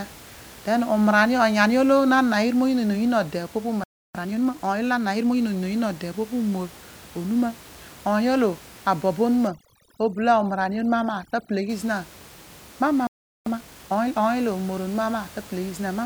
idem umcorani unyami ulo na na bre mo oyiin oniin ongiin ode den opo bho pu umarani onuma, oony opo abho ana uru mo oyiin oniin oyiin ode bho pu umor onuma oony olo abobo onuma obolo umarani onuma amar ta peleghi zina ma, mama oony oony, olo oony umoor umor unuma amar ta peleghi zina ma,